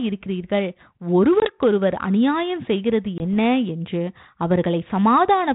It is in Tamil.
ஒருவருக்கொருவர் அநியாயம் செய்கிறது என்ன என்று அவர்களை